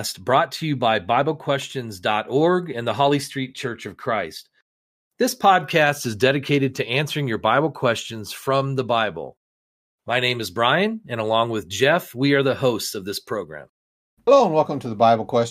brought to you by BibleQuestions.org and the Holly Street Church of Christ. This podcast is dedicated to answering your Bible questions from the Bible. My name is Brian, and along with Jeff, we are the hosts of this program. Hello, and welcome to the Bible